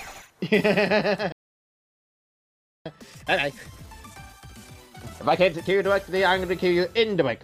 bye bye. If I can't kill you directly, I'm gonna kill you indirectly.